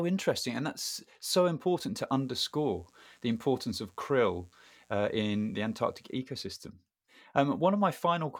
interesting. And that's so important to underscore the importance of krill uh, in the Antarctic ecosystem. Um, one of my final